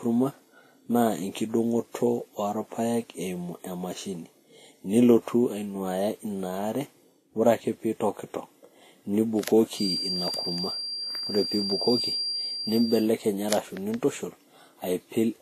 enkurma, na enkiding'oto orpaek eimu emashini. Nilotu ainuaya inaare. Ore ake pitokitok, nibukoki ina kurma. Ore pibukoki, nibelekeny, arashu nintushul, aipil